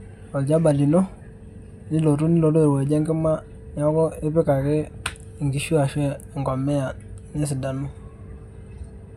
olchaba lino, nilotu airowuajie enkima, neeku ipik inkishu ashu enkomia nesidanu.